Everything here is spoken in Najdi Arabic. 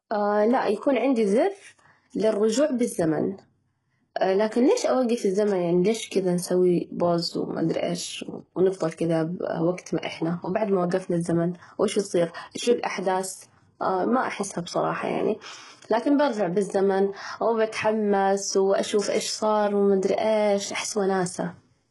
لا يكون عندي زر للرجوع بالزمن، لكن ليش أوجف الزمن؟ يعني ليش كذا نسوي بوز وما أدري إيش ونفضل كده بوجت ما إحنا؟ وبعد ما وجفنا الزمن، وش يصير؟ شو الأحداث؟ ما أحسها بصراحة يعني، لكن برجع بالزمن وبتحمس وأشوف إيش صار وما أدري إيش، أحس وناسة.